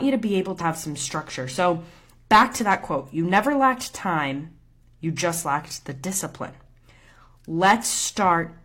you to be able have some structure. So, back to that quote you never lacked time, you just lacked the discipline. Let's start